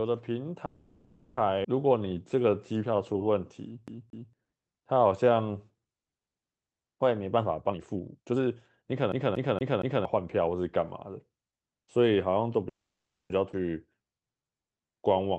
的平台，如果你这个机票出问题，它好像会没办法帮你付，就是你可能换票或是干嘛的，所以好像都比较推去官网订。